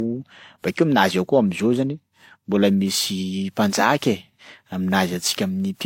Bakeo aminazy ao koa am'zao zany mbola misy mpanjaka e, aminazy ansika miteny